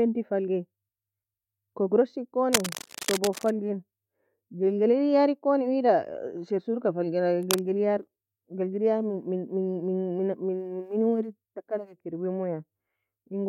fenti ka algi, kogrosi ekon sobou fa algi, gelgliar ekon wida sersour ka fa algi aye gelgliar gelgliar mn mn mnin ورد taka algi ka erper mou en